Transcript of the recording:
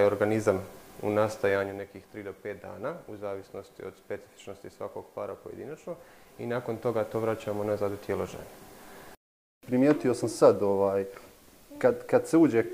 organizam u nastajanju nekih 3 do 5 dana, u zavisnosti od specifičnosti svakog para pojedinačno, i nakon toga to vraćamo nazad u tijelo žene. Primijetio sam sad, ovaj, kad, kad, se uđe,